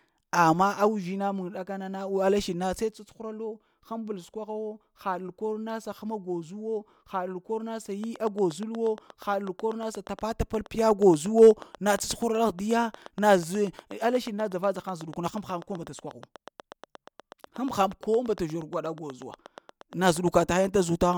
Amma uzhina mun ɗakana na ala shiɗ na se cacuhura lo, hmbol skwaha wa hal kor hal kor na sa həma goz wa, hal kor na sa yi a gozol wo. hal kor na sa tapa tapi piya goz wo, na cucuhural ah diya, na zo a la shiɗ na dzava-dza haŋ zuɗuk na himbol skwa hu, hma ba haŋ ko zhen skwa hu, hma ba haŋ ko zhon gwiɗa goz no na zuɗuka tane ta zuta haŋ